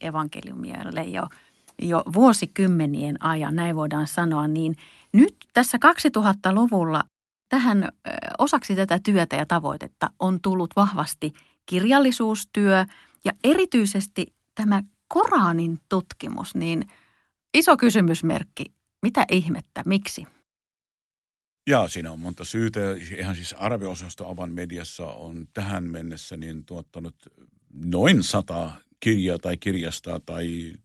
evankeliumille jo, jo vuosikymmenien ajan, näin voidaan sanoa. Niin nyt tässä 2000-luvulla tähän osaksi tätä työtä ja tavoitetta on tullut vahvasti kirjallisuustyö ja erityisesti tämä Koranin tutkimus, niin iso kysymysmerkki, mitä ihmettä, miksi? Jaa, siinä on monta syytä. Ihan siis arviosasto Avan mediassa on tähän mennessä niin tuottanut noin sata kirjaa tai kirjasta tai,